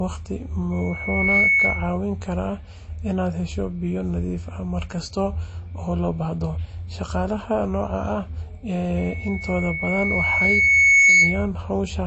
waqti, wuxuuna kaa caawin karaa inaad hesho biyo nadiif ah mar kasta oo loo baahdo. Shaqaalaha noocan ah intooda badan waxay sameeyaan howsha